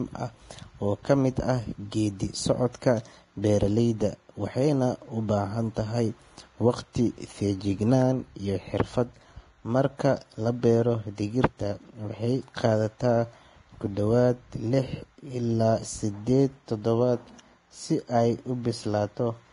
ah oo ka mid ah geedi-socodka beeralayda, waxayna u baahan tahay waqti, feejignaan iyo xirfad. Marka la beero digirta, waxay qaadataa ku dhawaad lix ilaa siddeed toddobaad si ay u bislaato